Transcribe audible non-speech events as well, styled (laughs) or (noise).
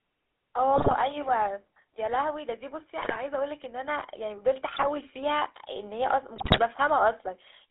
اه (laughs) ايوه يا لهوي ده دي بصي انا عايزه اقول لك ان انا يعني فضلت احاول فيها ان هي اصلا ما كنتش بفهمها اصلا